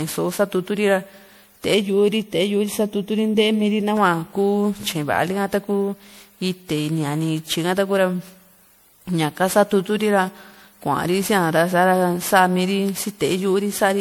só satuturi ra te´e yu´u ri te´e yu´ri satuturi ntee mi ri hua kuu tye´e va´a li taku tee ña ni ítyi ka taku ra ñaka satuturi ra kua´ri sia ra sa´ra sá miri si te´e yu´u sa´ri